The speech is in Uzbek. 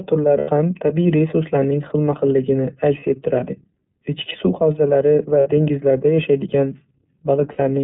turlari ham tabiiy resurslarning xilma-xilligini aks ettiradi. Ichki suv havzalari va dengizlarda yashaydigan baliqlarning